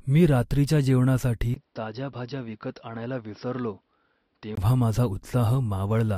मी रात्रीच्या जेवणासाठी ताज्या भाज्या विकत आणायला विसरलो तेव्हा माझा उत्साह मावळला.